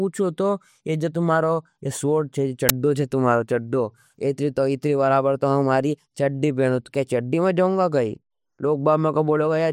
ये जो तुम्हारा सूट छे, जे चड्डी छे। ये इतनी बराबर तो महरी चड्डी हो जायी गावी। लोग बाग मेरेको बोलेगा